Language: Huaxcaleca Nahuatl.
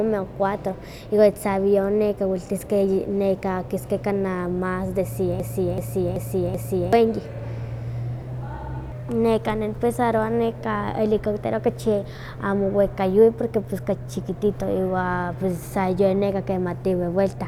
ome o cuatro, iwa ich se avión weltiskeh neka akiskeh kana mas de cien weyin. Neka ne nihpensarowa neka elicoptero amo wehka yuwi porque okachi chiquitito iwa pus sa yen neka kimakati welta,